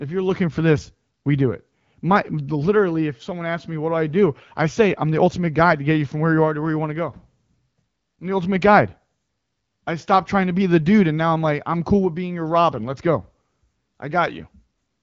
if you're looking for this we do it my literally if someone asks me what do i do i say i'm the ultimate guide to get you from where you are to where you want to go i'm the ultimate guide i stopped trying to be the dude and now i'm like i'm cool with being your robin let's go i got you